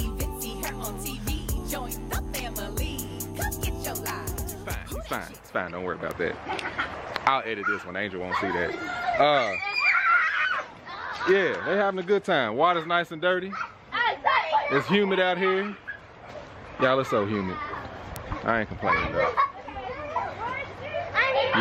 It's fine. It's fine. Don't worry about that. I'll edit this one. Angel won't see that. Uh, yeah, they having a good time. Water's nice and dirty. It's humid out here. Y'all, it's so humid. I ain't complaining though.